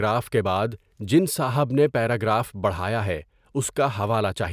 کے بعد جن صاحب نے پیراگراف بڑھایا ہے اس کا حوالہ